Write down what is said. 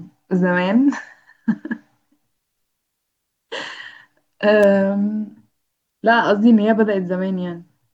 زمان آم... لا قصدي إن هي بدأت زمان يعني